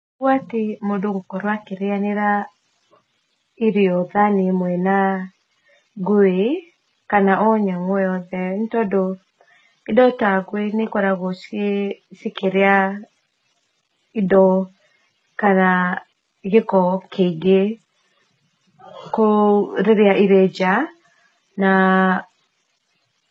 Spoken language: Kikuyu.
Gwati gũkorwo mũndũ akĩrĩanĩra irio thani ĩmwe na ngui, kana o nyamũ o yothe nĩ tondũ indo ta ngui nĩ ikoragwo cikĩrĩa indo kana gĩko kĩingĩ kũ rĩrĩa iri nja, na